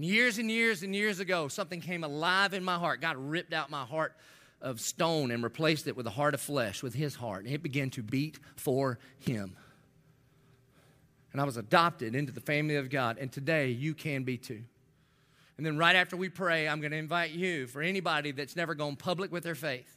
years and years and years ago, something came alive in my heart. God ripped out my heart of stone and replaced it with a heart of flesh, with his heart. And it began to beat for him. And I was adopted into the family of God. And today you can be too. And then right after we pray, I'm going to invite you for anybody that's never gone public with their faith.